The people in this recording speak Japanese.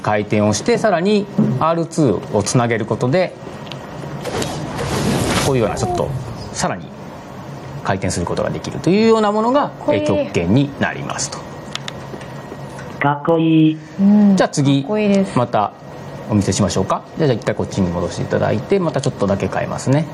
ー、回転をしてさらに R2 をつなげることでこういうようなちょっとさらに回転することができるというようなものが、えー、極になりますと。かっこいい。じゃあ次またお見せしましょうか。じゃあ一回こっちに戻していただいてまたちょっとだけ変えますね。